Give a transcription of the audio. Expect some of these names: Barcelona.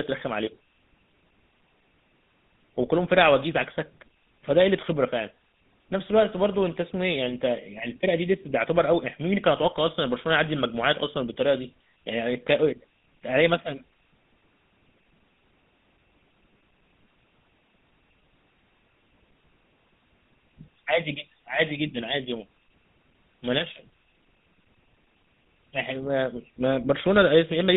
ترخم عليهم وكلهم فرقه عواجيز عكسك فده قله خبره فعلا في نفس الوقت برضو انت اسمه ايه يعني انت يعني الفرقه دي لسه بيعتبر قوي مين كان يتوقع اصلا ان برشلونه يعدي المجموعات اصلا بالطريقه دي يعني ك... علي مثلا عادي جدا عادي جدا عادي ملهاش ما هي- ما- ما- برشلونه يا اما دي